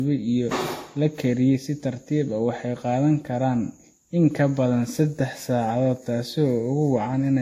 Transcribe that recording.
iyo lakriyay si tartib o waxan qadan karan in kabadan sadax saacdod tas o ugu wacan inay